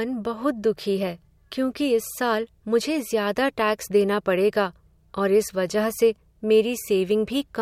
बहुत दुखी है, क्योंकि इस साल मुझे ज़्यादा टैक्स देना पड़ेगा और इस वजह से मेरी सेविंग भी